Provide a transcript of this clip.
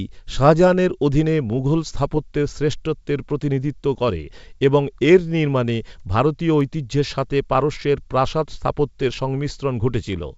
শাহজাহানের অধীনে মুঘল স্থাপত্যের শ্রেষ্ঠত্বের প্রতিনিধিত্ব করে এবং এর নির্মাণে ভারতীয় ঐতিহ্যের সাথে পারস্যের প্রাসাদ স্থাপত্যের সংমিশ্রণ ঘটেছিল।